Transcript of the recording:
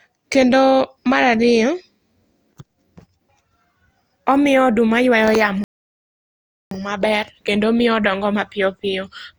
Kendo mar ariyo, omiyo oduma ywayo yamo maber kendo miyo odongo mapiyo piyo